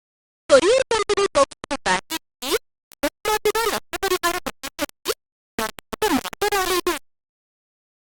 Courier company పోగొట్టిన ప్యాకేజీకి అకస్మాత్తుగా నష్టపరిహారం వచ్చేసరికి నా నోట మాట రాలేదు.